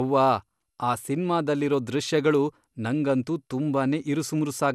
ಯವ್ವಾ! ಆ ಸಿನ್ಮಾದಲ್ಲಿರೋ ದೃಶ್ಯಗಳು ನಂಗಂತೂ ತುಂಬಾನೇ ಇರುಸುಮುರುಸಾಗತ್ತಪ.